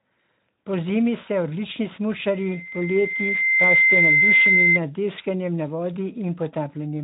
Pozimi ste odlični smučarji, poleti pa ste navdušeni nad deskanjem na vodi in potapljanjem.